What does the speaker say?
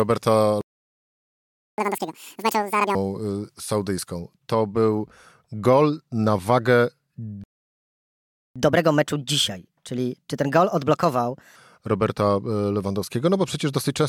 Roberta Lewandowskiego w meczu z Arabią e, Saudyjską to był gol na wagę dobrego meczu dzisiaj. Czyli czy ten gol odblokował Roberta e, Lewandowskiego? No bo przecież dosyć często